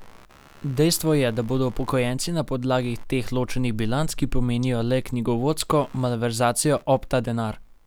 Dejstvo je, da bodo upokojenci na podlagi teh ločenih bilanc, ki pomenijo le knjigovodsko malverzacijo, ob ta denar.